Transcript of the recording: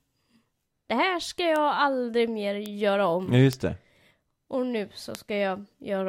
Det här ska jag aldrig mer göra om. Ja, just det. Och nu så ska jag göra